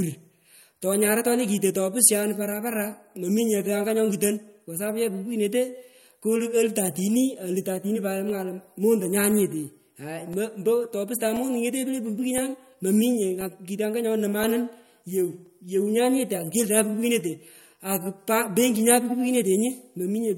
itonyara tole kite topushan parapara mominye kung anga nyonguton kwa sapu yr puki puki nete olutan tini pat amwaghan lo moktonyan nyete aai mpo tepustani monungete le puki pukinyan ngat kitanga nyonoma yew yewunyan nyete akukeltonyan puki puki nete akupa penginyan puki pukinetenyu mominye